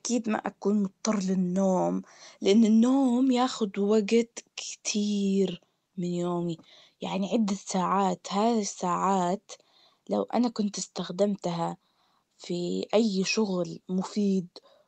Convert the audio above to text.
أكيد ما أكون مضطر للنوم, لأن النوم يااخد وقت كتييير من يومي, يعني عدة ساعات, هذي الساعات لو أنا كنت استخدمتها في أي شغل مفيد